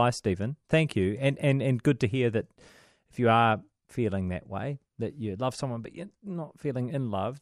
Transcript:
Stephen. Thank you, and and and good to hear that if you are feeling that way, that you love someone but you're not feeling in love,